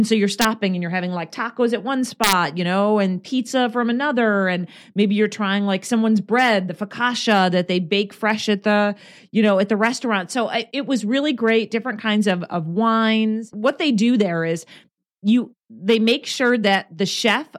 so you're stopping and you're having like tacos at one spot, you know, and pizza from another, and maybe you're trying like someone's bread, the focaccia that they bake fresh at the you know at the restaurant. So I, it was really great. Different kinds of of wines. What they do there is you they make sure that the chef